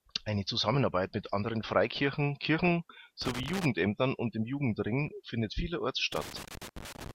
Eine Zusammenarbeit mit anderen Freikirchen, Kirchen sowie Jugendämtern und dem Jugendring findet vielerorts statt.